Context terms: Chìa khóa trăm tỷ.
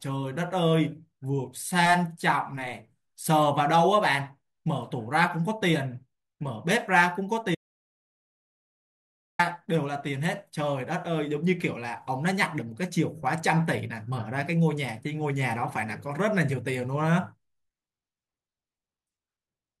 trời đất ơi vừa sang trọng này sờ vào đâu á bạn mở tủ ra cũng có tiền mở bếp ra cũng có tiền ra đều là tiền hết trời đất ơi giống như kiểu là ông đã nhặt được một cái chìa khóa trăm tỷ này mở ra cái ngôi nhà thì ngôi nhà đó phải là có rất là nhiều tiền luôn á